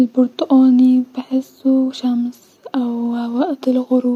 البرتقاني بحسو شمس-او-وقت الغروب